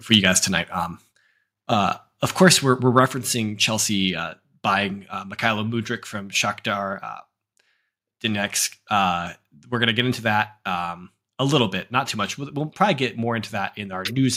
for you guys tonight, um, uh, of course, we're, we're referencing Chelsea uh, buying uh, Mykhailo Mudryk from Shakhtar uh, Donetsk. Uh, we're going to get into that. Um, a little bit, not too much. We'll, we'll probably get more into that in our news